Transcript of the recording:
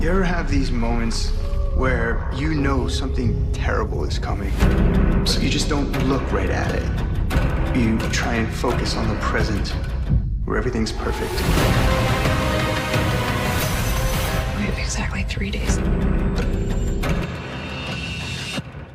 You ever have these moments where you know something terrible is coming, so you just don't look right at it? You try and focus on the present, where everything's perfect. We have exactly three days.